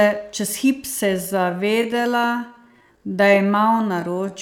čez hip se je zavedela, da ima v naročju